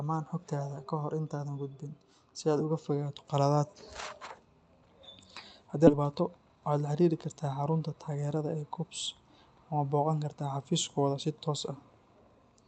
dhammaan xogtaada kahor intaadan gudbin si aad uga fogaato khaladaad. Haddii dhibaato, waxaad la xiriiri kartaa xarunta taageerada ee KUCCPS ama booqan kartaa xafiiskooda si toos ah.